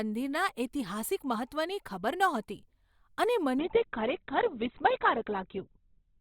મંદિરના ઐતિહાસિક મહત્ત્વની ખબર નહોતી અને મને તે ખરેખર વિસ્મયકારક લાગ્યું.